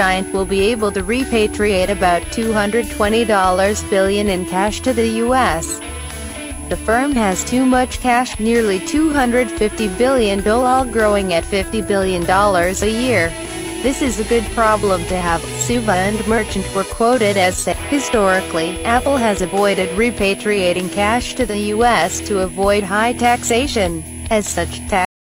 giant will be able to repatriate about $220 billion in cash to the U.S. The firm has too much cash, nearly $250 billion, all growing at $50 billion a year. This is a good problem to have. Suva and Merchant were quoted as saying, Historically, Apple has avoided repatriating cash to the U.S. to avoid high taxation. As such, tax